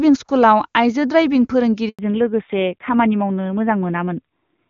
स्कूलआव आइजो ड्राइभिं फोरोंगिरिजों लोगोसे खामानि मावनो मोजां मोनामोन।